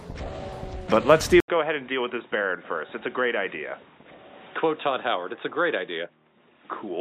But let's do, go ahead and deal with this Baron first. It's a great idea. Quote Todd Howard, it's a great idea. Cool.